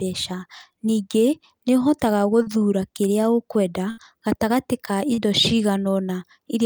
mbeca. Ningĩ, nĩ ũhotaga gũthũra kĩrĩa ũkũenda gatagatĩ ka indo cigana ũna irĩa